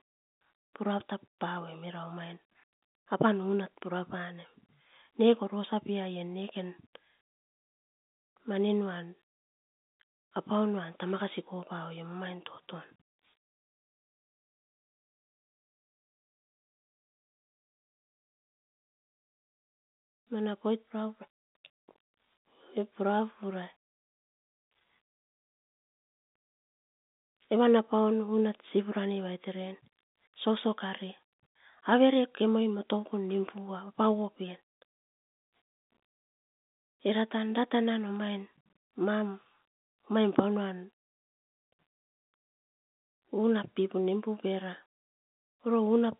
puratapavoi eram omain apan unat purapanem neko orosapie neken maninuan apaunuan tamakasikopaoim omain toton manap oit purapurai evan apaun unat isipuranevait eren soso kare avere kemoi motopum nimpuave apauopen era tan era tan mahm omaim paunuam unap pipera oro unap